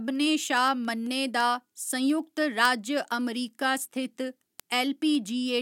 सभनें शा मन्ने दा संयुक्त राज्य अमरीका स्थित ऐल्लपीजीए